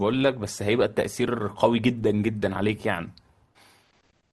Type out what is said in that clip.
بقولك بس هيبقى التأثير قوي جدا جدا عليك يعني